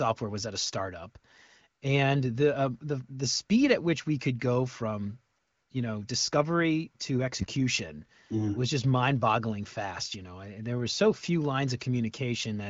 software was at a startup, and the uh, the the speed at which we could go from you know discovery to execution mm. was just mind-boggling fast you know I, there were so few lines of communication that